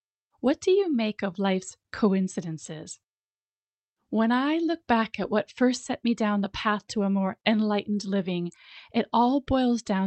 What do you make of life's coincidences? When I look back at what first set me down the path to a more enlightened living, it all boils down